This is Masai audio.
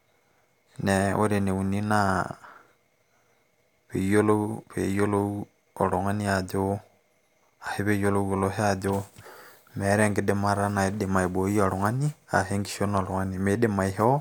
nee ore ene uni naa peyiolou oltung'ani ajo asahu peeyiolou olosho ajo meeta enkidimata naidim aiboi oltung'ani ashu enkishon oltung'ani miidim aishoo